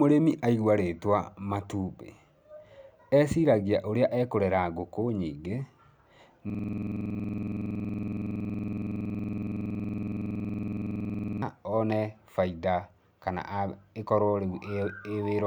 mũrĩmi aigua rĩtwa matumbĩ, eciragia ũrĩa ekũrera ngũkũ nyingĩ, one bainda, kana ĩkorwo rĩu ĩ wĩra